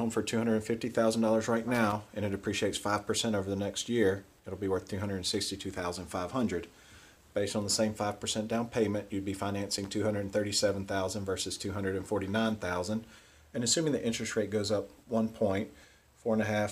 home for $250,000 right now and it appreciates 5% over the next year, it'll be worth 262500 Based on the same 5% down payment, you'd be financing 237,000 versus 249,000. And assuming the interest rate goes up one point, four and a half